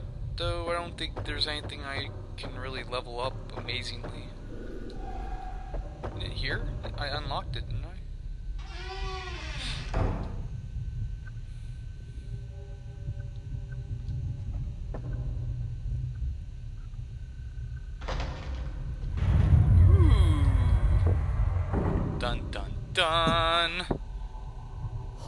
Though I don't think there's anything I can really level up amazingly. In here? I unlocked it, didn't I? done.